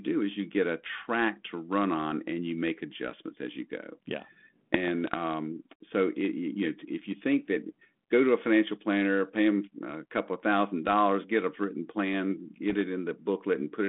do is you get a track to run on, and you make adjustments as you go. Yeah. And um, so it, you know, if you think that go to a financial planner, pay them a couple of thousand dollars, get a written plan, get it in the booklet, and put it